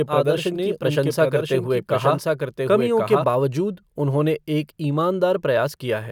आदर्श ने उनके प्रदर्शन की प्रशंसा करते हुए कहा, कमियों के बावजूद, उन्होंने एक ईमानदार प्रयास किया है।